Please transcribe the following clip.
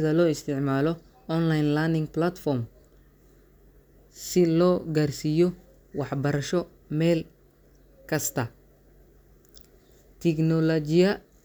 loo isticmaalo barnaamijyada waxbarasho ee online-ka ah, si loo gaarsiiyo waxbarasho meel kasta ha joogaane.